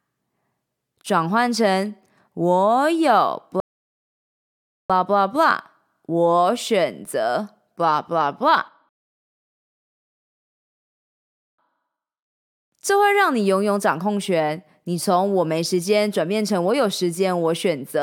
转换成“我有 ”“blah blah blah”，我选择 “blah blah blah”。这会让你拥有掌控权。你从“我没时间”转变成“我有时间”，我选